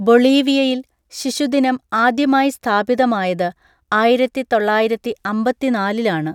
ബൊളീവിയയിൽ ശിശുദിനം ആദ്യമായി സ്ഥാപിതമായത് ആയിരത്തിതൊള്ളായിരത്തിഅമ്പത്തിനാലിലാണ്.